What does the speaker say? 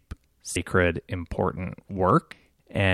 sacred, important work.